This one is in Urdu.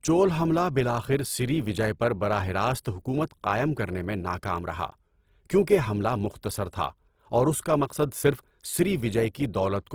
چول حملہ بالآخر سری وجئے پر براہ راست حکومت قائم کرنے میں ناکام رہا، کیونکہ حملہ مختصر تھا اور اس کا مقصد صرف سری وجئے کی دولت کو